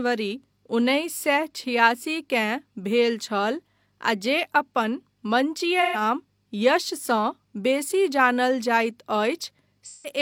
जनवरी उन्नैस सए छिआसी केँ भेल छल आ जे अपन मंचीय नाम यशसँ बेसी जानल जाइत अछि